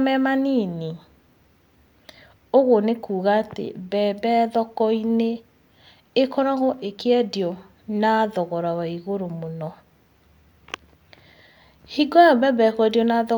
me manini, ũguo nĩ kuga atĩ mbembe thoko-inĩ ĩkoragwo ĩkĩendio na thogora wa igũrũ mũno. Hingo ĩyo mbembe ĩkwendio na